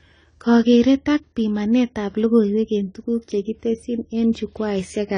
Kakeret ak pimanetab logoiwek eng tuguk chekitesyi eng chukwaishekab